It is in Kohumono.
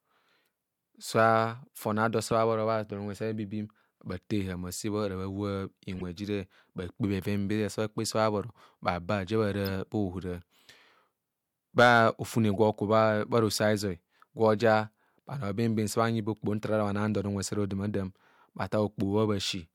sa fon a do sa bha bhoro bha don unwe san ebibi m, bhathee heham bhasebho ara bha bhoa inwe jire. Bhakoe beven bere sa bhakpe sa bha bhoro bhaba bhajiang bhara bhaohora. Bha ojune gwe okubho bha rosoiʒoi gwe oja bani bem bem sabhanyi be okpoho nta ars bha nang don ubwe sarodamadam bhathaa okpoho bho bhasi